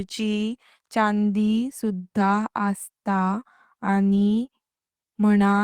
ची चांदी सुधा असता मानं